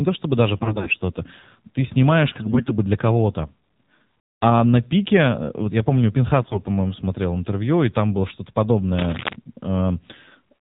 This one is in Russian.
не то чтобы даже продать что-то. Ты снимаешь как будто бы для кого-то. А на пике, э, вот я помню, у Пинхасова, по-моему, смотрел интервью, и там было что-то подобное. Эм,